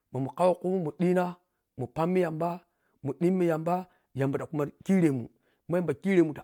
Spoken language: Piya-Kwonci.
maman khaushumun mundhinha mun pmmi yambamundhem yamba ta kuma khiremun ma yamba khiremun ta